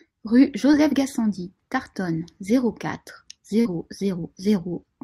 Rue Joseph Gassendy Tartonne, zéro quatre, zéro zéro zéro